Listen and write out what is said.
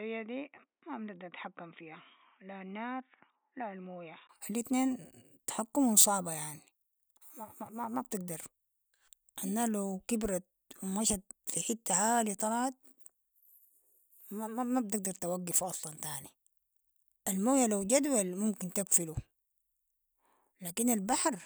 دي ما بنقدر نتحكم فيها لا النار لا الموية الاتنين، تحكمهم صعبة يعني، ما بتقدر، النار لو كبرت و مشت في حتة عالية طلعت، ما بتقدر توقفو أصلاً تاني، الموية لو جدول، ممكن تقفلو لكن البحر